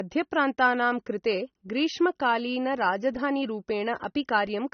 मध्यप्रान्तानां कृते ग्रीष्मकालीनराजधानीरूपेण अपि कार्यं